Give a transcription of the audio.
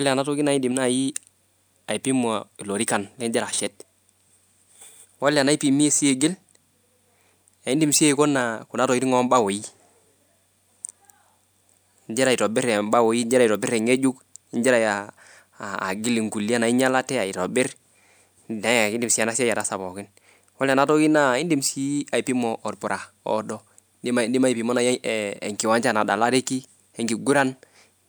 enatoki naa idim aipimo ilorikan ligira ashet ore enaipimi sii aigil naa idim sii aipima ibaui igira aitobir ibaoi igira aitobir eng'ejuk , igira aagil inkulie naaing'ialate aitobir naa kidim sii enasiai ataasa pooki ore enkaitoki naa idim sii aipima orpura oodo , idim aipima naaji enkiwanja nadalareki ekiguran ,